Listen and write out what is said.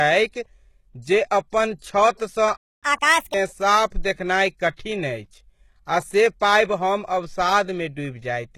छैक जे अपन छतसँ आकाशकेँ साफ देखनाइ कठिन अछि आ से पाबि हम अवसादमे डूबि जाइत